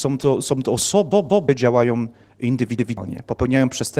są to, są to osoby, które działają indywidualnie, popełniają przestępstwa